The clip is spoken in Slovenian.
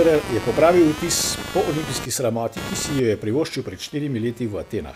je popravil vtis po olimpijski sramoti, ki si jo je privoščil pred štirimi leti v Atenah.